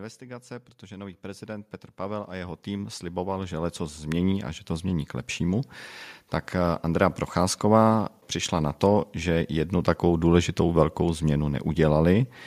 investigace, protože nový prezident Petr Pavel a jeho tým sliboval, že leco změní a že to změní k lepšímu tak eh, Andrea Procházková přišla na to, že jednu takovou důležitou velkou změnu neudělali.